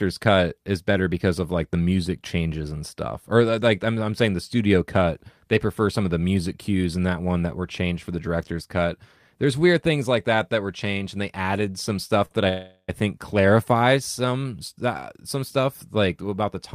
cut is better because of like the music changes and stuff. Or like I'm I'm saying the studio cut, they prefer some of the music cues in that one that were changed for the director's cut. There's weird things like that that were changed and they added some stuff that I think clarifies some some stuff like about the